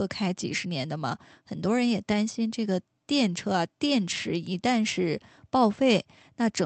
开几十年的吗？很多人也担心这个。电车啊，电池一旦是报废，那整